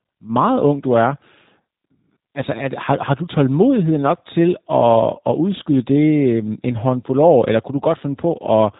meget ung du er, altså at, har, har du tålmodighed nok til at, at udskyde det øh, en håndfuld år, eller kunne du godt finde på at